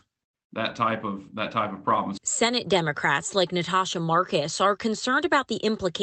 that type of that type of problem. Senate Democrats like Natasha Marcus are concerned about the implications